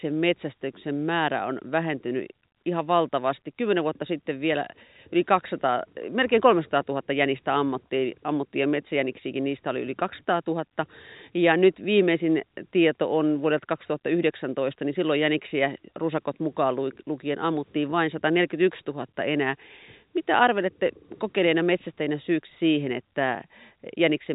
metsästyksen määrä on vähentynyt ihan valtavasti. Kymmenen vuotta sitten vielä yli 200, melkein 300 000 jänistä ammuttiin, ammuttiin ja metsäjäniksiäkin niistä oli yli 200 000. Ja nyt viimeisin tieto on vuodelta 2019, niin silloin jäniksiä rusakot mukaan lukien ammuttiin vain 141 000 enää. Mitä arvelette kokeneena metsästäjinä syyksi siihen, että jäniksen